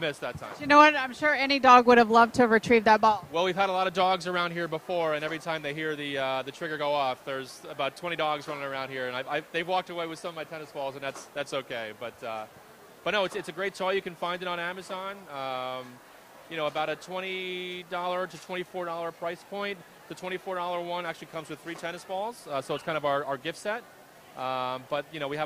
missed that time. You know what? I'm sure any dog would have loved to have retrieved that ball. Well, we've had a lot of dogs around here before, and every time they hear the uh, the trigger go off, there's about 20 dogs running around here, and I've, I've, they've walked away with some of my tennis balls, and that's that's okay. But uh, but no, it's, it's a great toy. You can find it on Amazon. Um, you know, about a $20 to $24 price point. The $24 one actually comes with three tennis balls, uh, so it's kind of our, our gift set. Um, but you know, we have